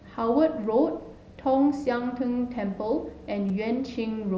Howard Road Tong Sian Tng Temple and Yuan Ching